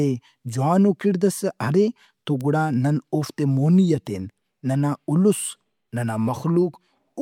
جوانو کِڑدئس ارے تو گڑا نن اوفتے مونی ہتین۔ ننا اُلُس، ننا مخلوق